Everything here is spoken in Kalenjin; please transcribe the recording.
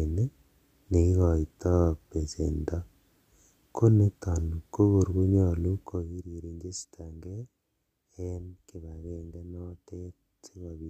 neikoto besendo, koniton kokor konyolu kokiririnjistangee en kipagenge inotet asikobit